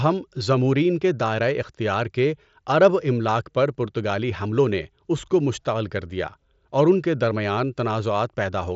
زمورین کے دائرہ اختیار کے عرب املاک پر پرتگالی حملوں نے اس کو مشتعل کر دیا اور ان کے درمیان تنازعات پیدا ہو